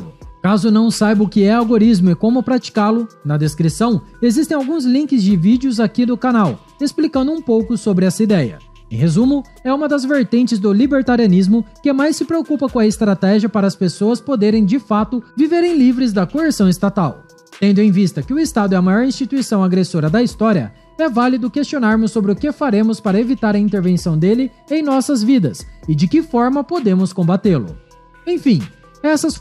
Caso não saiba o que é algoritmo e como praticá-lo, na descrição existem alguns links de vídeos aqui do canal explicando um pouco sobre essa ideia. Em resumo, é uma das vertentes do libertarianismo que mais se preocupa com a estratégia para as pessoas poderem de fato viverem livres da coerção estatal. Tendo em vista que o Estado é a maior instituição agressora da história, é válido questionarmos sobre o que faremos para evitar a intervenção dele em nossas vidas e de que forma podemos combatê-lo. Enfim, essas